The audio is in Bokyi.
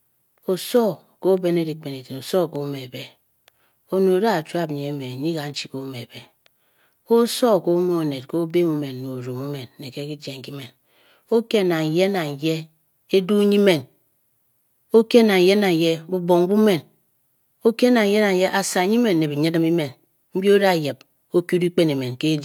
oso nke o- be ne dyikpen eten, oso nkee o-me be, oned o da-e chuab e eme, nyi kanchi nke o-me, ke oso nke o-me oned ke obyi mu men, ne oryuu mu emen, ne ke kyije emen, o-kye nang yee nang yee edu nyi emen o-kye nang yee nang yee bubong mbu emen, o-kye nang yee nang asa nyi e men ne byinyiding mbyi emen mbyí o dayip o-kyu dyikpen emen ke ejii